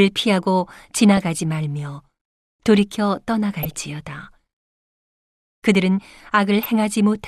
피하고 지나가지 말며 돌이켜 떠나갈지어다. 그들은 악을 행하지